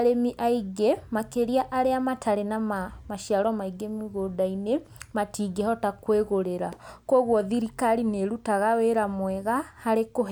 arĩmi aingĩ makĩria arĩa matarĩ na maciaro maingĩ mĩgũnda-inĩ, matingĩhota kwĩgũrĩra, kogwo thirikari nĩ ĩrutaga wĩra mwega harĩ